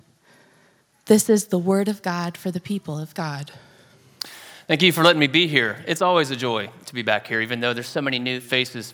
This is the word of God for the people of God. Thank you for letting me be here. It's always a joy to be back here, even though there's so many new faces